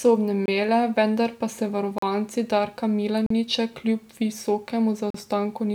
so obnemele, vendar pa se varovanci Darka Milaniča kljub visokemu zaostanku